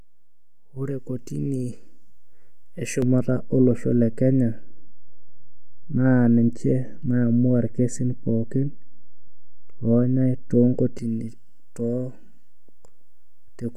Ore kotini eshumata olosho le kenya naa ninche naiamua irkesin pookin lonyae tonkotini too